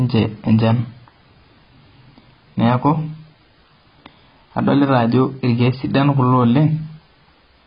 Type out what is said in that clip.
ninche ilkeek enchan , neaku, adolita ajo ilkeek sidan kulo oleng' amu